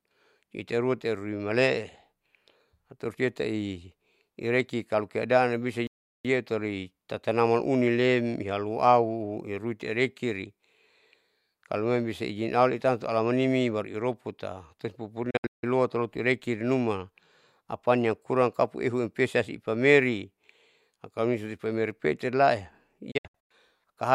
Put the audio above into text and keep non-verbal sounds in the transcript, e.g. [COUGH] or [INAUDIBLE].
piitaruate aurui male'e [HESITATION] terus itai ireki kalo keadaan bisa iyetiri tatanaman unilem ihalu'au iyutiirekeri, kalo memang bisa izin allah itamtau alamanimi baru iroputa toipupurina ale'e lua tolo piireki numa apanya kurang kapuehu peasasi ipameri akalo nisasui pameripeti laeiyah kahara